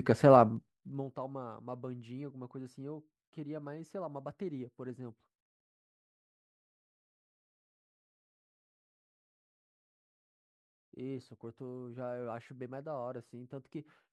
sei lá, montar uma, uma bandinha, alguma coisa assim, eu queria mais, sei lá, uma bateria, por exemplo. Isso, eu curto, já eu acho bem mais da hora, assim. Tanto que, eu